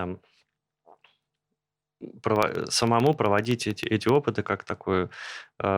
там самому проводить эти, эти опыты как такой э,